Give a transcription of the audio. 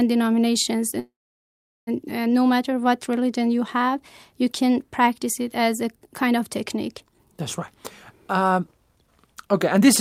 denominations and no matter what religion you have you can practice it as a kind of technique that's right um, okay and this